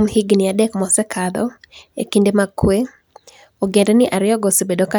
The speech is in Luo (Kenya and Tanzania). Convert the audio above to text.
higinii adek mosekalo, e kinide mag kuwe, ogenidinii ariyogo osebedo ka